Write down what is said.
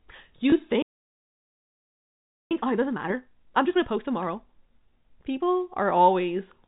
you think, oh, it doesn't matter. I'm just going to post tomorrow. People are always